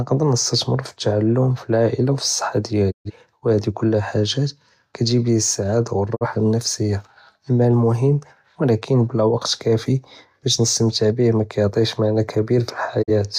נוקדר נסתמר פי אלתעלם פלעלילה ופצחה דיאלי וهاد' כלה חאגאת כתجيب לי סעדה ואלרחה נפסיה, אלמאל מוחם ולקין בלאוואקט קאפי בש נסתמתע ביה מאקיעטיש מנא קביר פלחאיה.